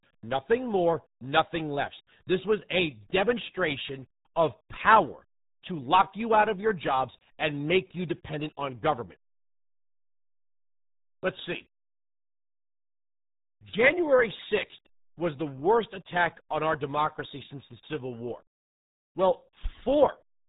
Nothing more, nothing less. This was a demonstration of power to lock you out of your jobs and make you dependent on government. Let's see. January 6th was the worst attack on our democracy since the Civil War. Well, four,